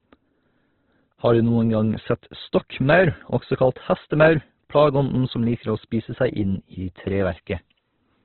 Har du noen gang sett stokkmaur, også kalt hestemaur, plageånden som liker å spise seg inn i treverket?